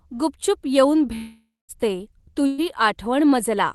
गुपचुप येउन असते, तुझी आठवण मजला